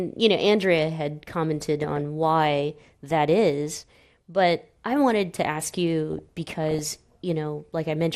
you know, Andrea had commented on why that is, but I wanted to ask you because you know, like I mentioned